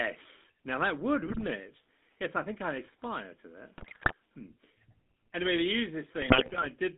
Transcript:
Yes. Now that would, wouldn't it? Yes, I think I aspire to that. Hmm. Anyway, they use this thing. I, I did